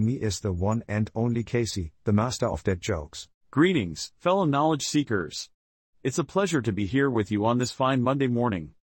me is the one and only Casey, the master of dead jokes. Greetings, fellow knowledge seekers. It's a pleasure to be here with you on this fine Monday morning.